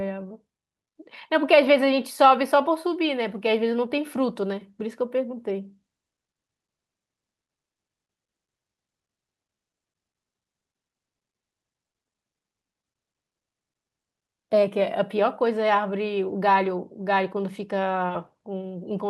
goiaba. É porque às vezes a gente sobe só por subir, né? Porque às vezes não tem fruto, né? Por isso que eu perguntei. É que a pior coisa é a árvore, o galho, o galho quando fica com- em